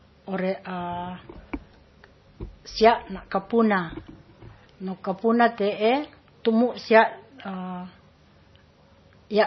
Ore sia na kapuna na kapuna te'e tumu' sia ya'